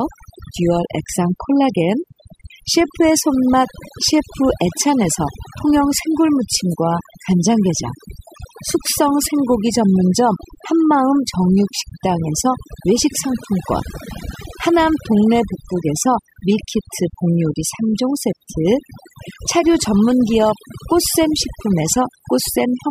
듀얼 액상 콜라겐, 셰프의 손맛 셰프 애찬에서 통영 생굴무침과 간장게장, 숙성 생고기 전문점 한마음 정육식당에서 외식 상품권, 하남 동네 복국에서 밀키트 복요리 3종 세트, 차류 전문기업 꽃샘 식품에서 꽃샘